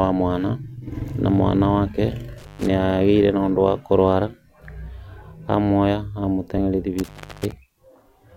wa mwana na mwana wake nĩagĩire na ũndũ wa kũrũara, amuoya amũteng'eria